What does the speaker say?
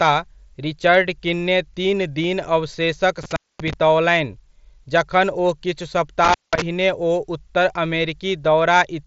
Richard किन्ने तीन दिन अवशेषक बितओलनि, जखन ओ किछु सप्ताह पहिने ओ उत्तर अमेरिकी दौरा